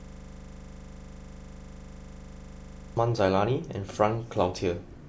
Osman Zailani and Frank Cloutier